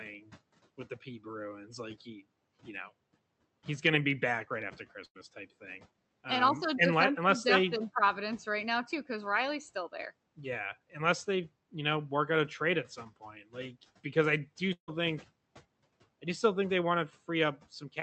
playing with the P Bruins. Like he, you know, he's going to be back right after Christmas type thing. Um, and also, unless, unless they in Providence right now too, because Reilly's still there. Yeah, unless they, you know, work out a trade at some point. Like because I do still think, I do still think they want to free up some cap